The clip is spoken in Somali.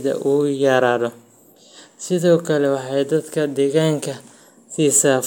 uu yaraado. Sidoo kale, waxay dadka deegaanka siisaa